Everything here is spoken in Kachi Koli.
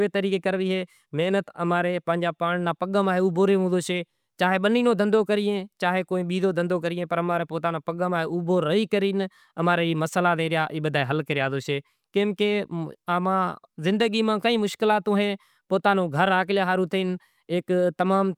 آویں۔ چاہے بنی نو دہندہو کریں چائیں بیزو کو دہندو کریں اماں رے پوتاں نے پگاں ماں اوبھو رہی کرے اماں را مسئلا جیکا تھیا او حل تھائی شگیں۔